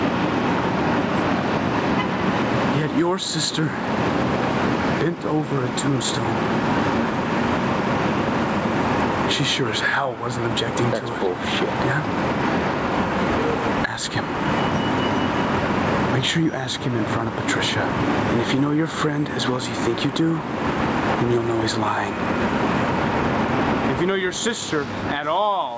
Yet your sister bent over a tombstone. She sure as hell wasn't objecting That's to it. That's bullshit. Yeah? Ask him. Make sure you ask him in front of Patricia. And if you know your friend as well as you think you do, then you'll know he's lying. If you know your sister at all,